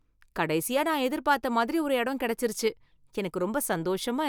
கடைசியா நான் எதிர்பார்த்த மாதிரி ஒரு இடம் கிடைச்சுருச்சு, எனக்கு ரொம்ப சந்தோஷமா